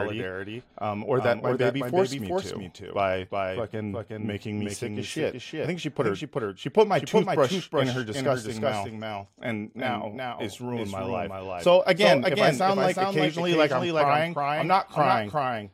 solidarity, um, or that my baby forced me to by fucking making me sick as shit. I think she put her she put my toothbrush in her disgusting mouth and now it's ruined my life. So again, if I sound like occasionally like I'm crying, I'm not crying.